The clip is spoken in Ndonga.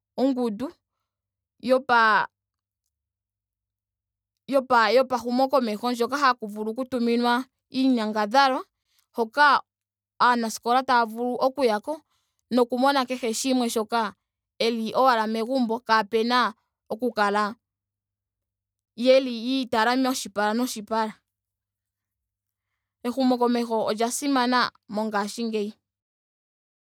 ongundu yopa yopa yopahumokomeho ndjoka haku vulu oku tuminwa iinyangadhalwa. hoka aanaskola taa vulu oku yako noku mona kehe shimwe shoka eli owala megumbo kaapena oku kala yeli yiitala moshipala noshipala. Ehumokomeho olya simana mongaashingeyi.